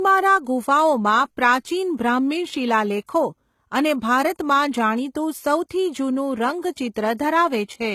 જોગીમારા ગુફાઓમાં પ્રાચીન બ્રાહ્મી શિલાલેખો અને ભારતમાં જાણીતું સૌથી જૂનું રંગચિત્ર ધરાવે છે.